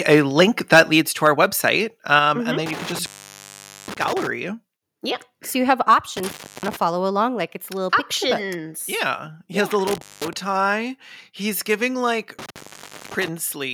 a link that leads to our website, um, mm-hmm. and then gallery. Yeah. So you have options follow along, like it's a little options. Yeah. He yeah. has a little tie. He's giving like princely,